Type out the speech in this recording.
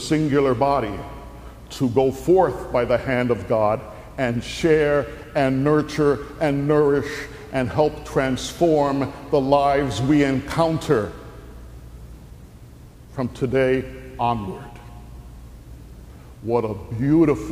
singular body to go forth by the hand of God and share and nurture and nourish and help transform the lives we encounter from today onward. What a beautiful